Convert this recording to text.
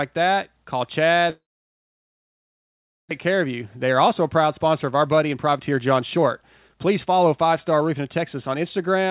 like that, call Chad take care of you. They are also a proud sponsor of our buddy and privateer John Short. Please follow Five Star Roofing of Texas on Instagram,